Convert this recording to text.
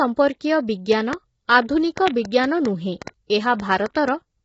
ସମ୍ପର୍କୀୟ ବିଜ୍ଞାନ, ଆଧୁନିକ ବିଜ୍ଞାନ ନୁହେଁ, ଏହା ଭାରତର